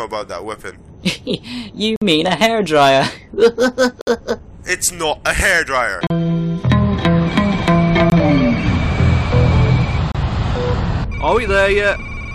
about that weapon. you mean a hairdryer? it's not a hairdryer! Are we there yet?